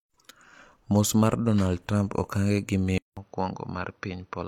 Mos mar Donald Trump okange gi miyo mokwongo mar piny